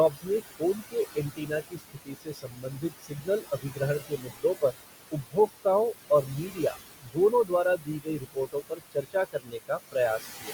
Jobs ने phone के antenna की स्थिति से संबंधित सिग्नल अभिग्रहण के मुद्दों पर उपभोक्ताओं और मीडिया दोनों द्वारा दी गई रिपोर्टों पर चर्चा करने का प्रयास किया।